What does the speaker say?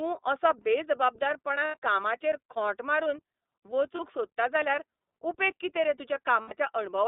तूं असो बेजबाबदारपणान कामाचेर खोंट मारून वचूंक सोदता जाल्यार उपेग कितें रे तुज्या कामाच्या अणभवाचो?